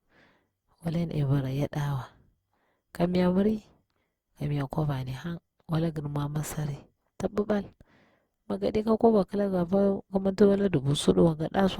wala nyin bara ya ɗawa, ka mnya miri kamnya kwabani hang, wala ngin mwa masari ta ɓibal, mi gaɗika kwaba akila ga apa wala dubu suɗu wa nga ɗa